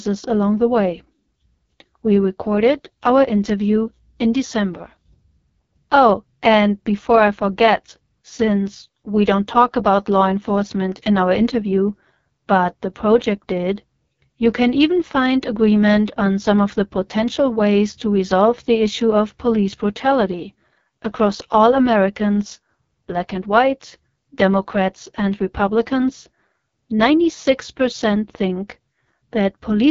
along the way. We recorded our interview in December. Oh, and before I forget, since we don't talk about law enforcement in our interview, but the project did, you can even find agreement on some of the potential ways to resolve the issue of police brutality across all Americans, black and white, Democrats and Republicans. 96% think that police